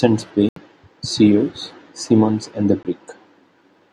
Bay, Sears, Simons and The Brick.